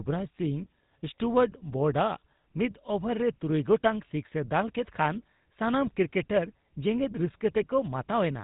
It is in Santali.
ᱡᱩᱵᱨᱟᱡᱽ ᱥᱤᱝ ᱥᱴᱩᱣᱟᱨᱴ ᱵᱨᱚᱰᱼᱟᱜ ᱢᱤᱫ ᱳᱵᱷᱟᱨ ᱨᱮ ᱛᱩᱨᱩᱭ ᱜᱚᱴᱟᱝ ᱥᱤᱠᱥᱼᱮ ᱫᱟᱹᱞ ᱠᱮᱫ ᱠᱷᱟᱱ ᱥᱟᱱᱟᱢ ᱠᱤᱠᱮᱴᱟᱨ ᱡᱮᱜᱮᱫ ᱨᱟᱹᱥᱠᱟᱹ ᱛᱮᱠᱚ ᱢᱟᱛᱟᱣ ᱮᱱᱟ